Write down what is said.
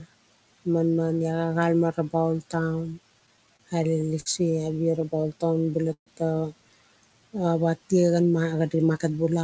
manman la rabaul town iaa lasi rabaul town bula ta xaa watia ma xadi maket bula